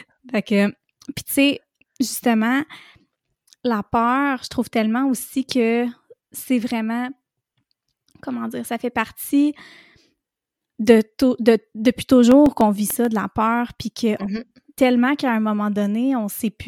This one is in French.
fait que, puis tu sais, justement, la peur, je trouve tellement aussi que c'est vraiment, comment dire, ça fait partie de, de depuis toujours qu'on vit ça, de la peur, puis que mmh tellement qu'à un moment donné, on ne sait plus